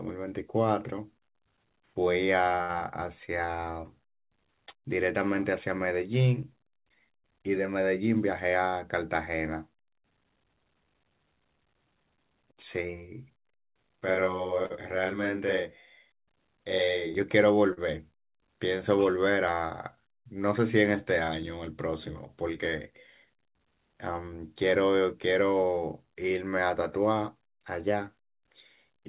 2024 fui a, hacia... directamente hacia Medellín y de Medellín viajé a Cartagena. Sí, pero realmente eh, yo quiero volver. Pienso volver a, no sé si en este año o el próximo, porque am, quiero, quiero irme a tatuar allá